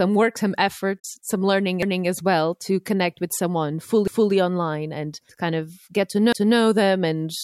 some work, some effort, some learning as well to connect with someone fully online and kind of get to know them and